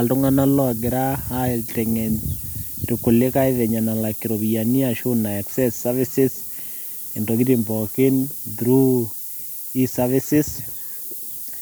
iktung'anak loogira aiteng'en irkulikai venye nelak iropiyiani ashu nai access services intokitin pookin through e-services